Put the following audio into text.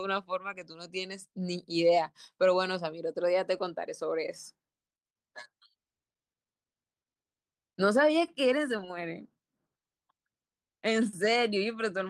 una forma que tú no tienes ni idea. Pero bueno, Samir, otro día te contaré sobre eso. No sabía que eres se muere. En serio, yo, pero todo el